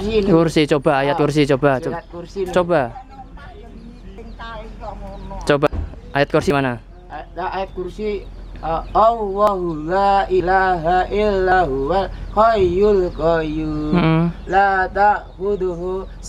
ini kursi coba ayat ah, kursi coba. coba kursi. Coba. Coba. Ayat kursi gimana? Ayat kursi Allahu la ilaha illa huwa hayyul qayyum mm. la ta'khudhuhu